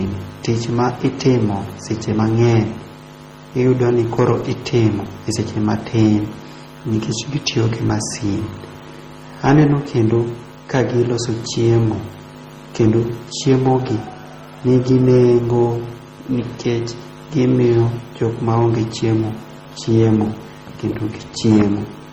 tich ma itimo seche mang'eny iyudo ni koro itimo gi seche matin nikech gitiyo gi masin, aneno kendo ka giloso chiemo kendo chiemo gi ni gi nengo nikech gimiyo joma ong'e chiemo chiemo kendo gichiemo.